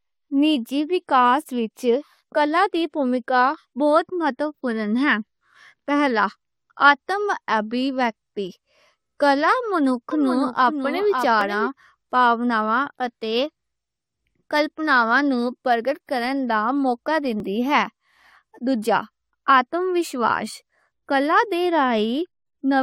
نجی وکاس وچ کلا دی بھومکا بہت مہتوپورن ہے۔ آتم ابھیویکتی کلا منکھ نوں اپنے وچاراں، پاوناآں اتے کلپناواں نوں پرگٹ کرن دا موقعہ دِندی ہے۔ آتم وشواش کلا دے رائیں